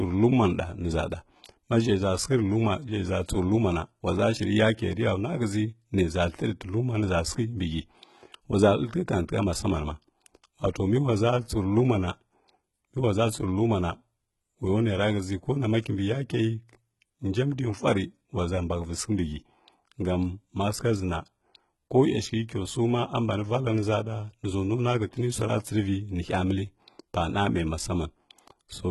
rə luma nəʒa da ma ʒhə ʒa səghə rə lumana waʒa shirə yakə rəya nwa həʒə na səghə mbj hgj waʒa ijrəntə kantəha musaman ma wato ʒa tsoro luma na wa ya nuəra həʒə konama kimbi yakə ngaməndə fwarə waʒa mbahəvi səghə mba hiə gam ma səgha ʒə na ko yashə kəo su ma a mbanə vala nəhəʒa do nə həʒo nunwa hətəni swara tsərəvi fa namai maman so